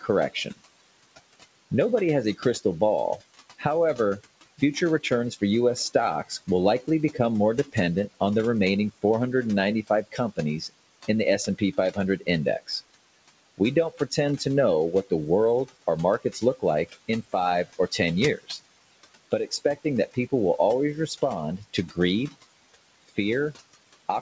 correction. Nobody has a crystal ball. However, future returns for U.S. stocks will likely become more dependent on the remaining 495 companies in the S&P 500 index. We don't pretend to know what the world or markets look like in 5 or 10 years, but expecting that people will always respond to greed, fear,